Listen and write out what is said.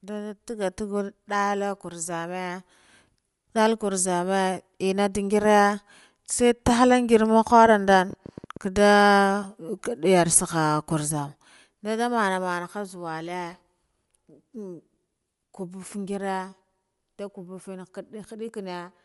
Nda tuga tuga dalu karzame dall kwarzame enna ndin gira sai taha in ngimar khuran dan kadda kidiyar kasa karzam dadah mama zuwa kubufun ngira nda kabafun da khidikine